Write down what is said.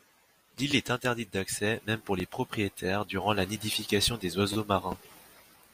L'île est interdite d'accès, même pour les propriétaires, durant la nidification des oiseaux marins.